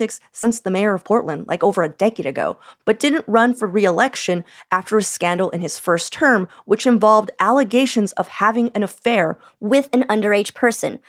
Sam once the mayor of Portland, like over a decade ago, but didn't run for re election after a scandal in his first term, which involved allegations of having an affair with an underage person.